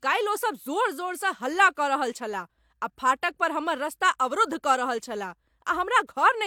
काल्हि ओसब जोर जोरसँ हल्ला कऽ रहल छलाह आ फाटक पर हमर रस्ता अवरुद्ध कऽ रहल छलाह, आ हमरा घर नहि